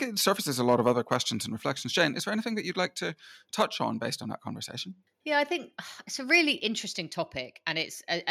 it surfaces a lot of other questions and reflections. Jane, is there anything that you'd like to touch on based on that conversation? Yeah, I think it's a really interesting topic, and it's as